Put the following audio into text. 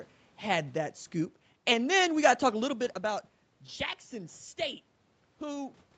had that scoop. And then we got to talk a little bit about Jackson State, who